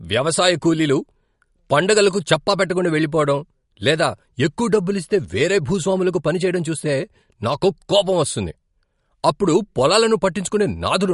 వ్యవసాయ కూలీలు పండగలకు చెప్పాపెట్టకుండా వెళ్లిపోవడం లేదా ఎక్కువ డబ్బులిస్తే వేరే భూస్వాములకు పని చేయడం చూస్తే నాకు కోపం వస్తుంది. అప్పుడు పొలాలను పట్టించుకునే నాథుడు